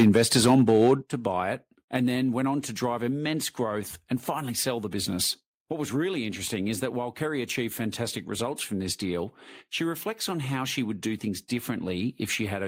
investors on board to buy it, and then went on to drive immense growth and finally sell the business. What was really interesting is that while Kerry achieved fantastic results from this deal, she reflects on how she would do things differently if she had her